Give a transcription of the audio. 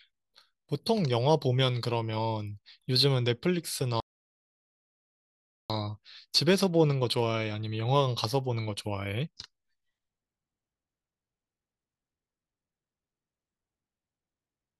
보통 영화 보면 그러면 요즘은 넷플릭스나 있으니까 집에서 보는 거 좋아해? 아니면 영화관 가서 보는 거 좋아해?